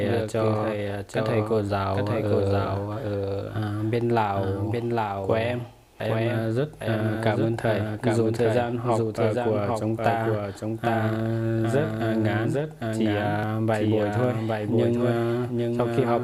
được từ thầy cho các thầy cô giáo ở bên Lào của em em rất cảm ơn thầy dù thời gian học của chúng ta rất ngắn chỉ vài buổi thôi nhưng